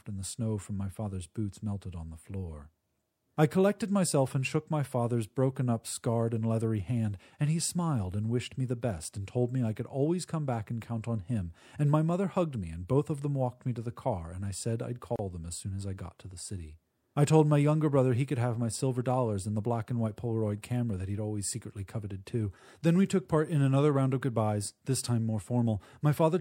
and the snow from my father's boots melted on the floor. I collected myself and shook my father's broken up, scarred, and leathery hand, and he smiled and wished me the best and told me I could always come back and count on him. And my mother hugged me, and both of them walked me to the car, and I said I'd call them as soon as I got to the city. I told my younger brother he could have my silver dollars and the black and white Polaroid camera that he'd always secretly coveted, too. Then we took part in another round of goodbyes, this time more formal, my father